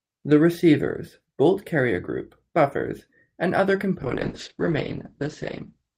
The receivers, bolt carrier group, buffers, and other components remain the same.